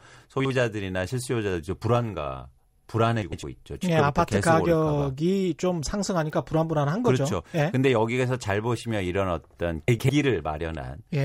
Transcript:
소비자들이나 실수요자들 불안과 불안해지고 있죠. 예, 아파트 가격이 좀 상승하니까 불안불안한 거죠. 그렇죠. 예. 근데 여기에서 잘 보시면 이런 어떤 계기를 마련한 예.